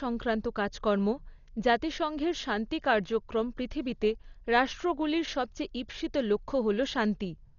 সংক্রান্ত কাজকর্ম জাতিসংঘের শান্তি কার্যক্রম পৃথিবীতে রাষ্ট্রগুলির সবচেয়ে ঈপ্সিত লক্ষ্য হল শান্তি।